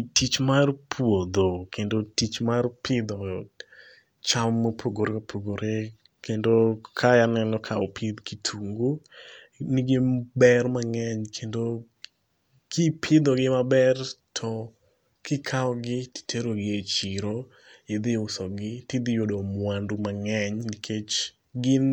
tich mar puodho kendo tich mar pidho cham mopogore opogore kendo kae aneno ka opidh kitungu nigi ber mang'eny kendo kipidhogi maber to kikawogi titerogi e chiro idhi usogi tidhiyudo mwandu mang'eny nikech gin